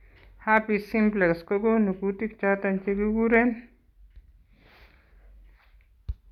Herpes simplex kogonu kutik choton chekekuren